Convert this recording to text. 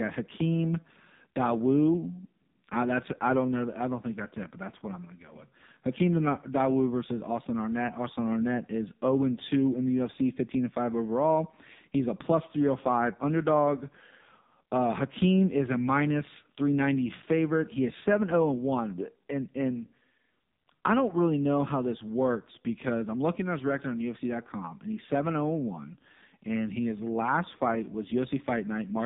got Hakeem Dawu. Uh, that's I don't know. I don't think that's it, but that's what I'm going to go with. Hakeem Dawu versus Austin Arnett. Austin Arnett is 0 2 in the UFC, 15 and 5 overall. He's a plus 305 underdog. Uh, Hakeem is a minus 390 favorite. He is 7 0 1. And, and I don't really know how this works because I'm looking at his record on UFC.com and he's 7 0 1. And his last fight was UFC Fight Night, March